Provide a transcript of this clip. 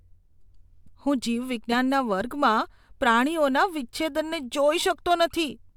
હું જીવવિજ્ઞાનના વર્ગમાં પ્રાણીઓના વિચ્છેદનને જોઈ શકતો નથી.